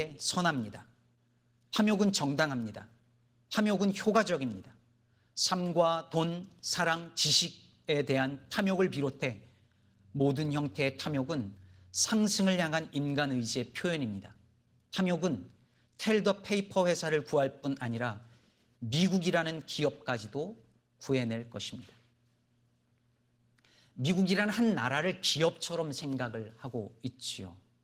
선합니다. 탐욕은 정당합니다. 탐욕은 효과적입니다. 삶과 돈, 사랑, 지식에 대한 탐욕을 비롯해 모든 형태의 탐욕은 상승을 향한 인간 의지의 표현입니다. 탐욕은 텔더 페이퍼 회사를 구할 뿐 아니라 미국이라는 기업까지도 구해낼 것입니다. 미국이란한 나라를 기업처럼 생각을 하고 있지요.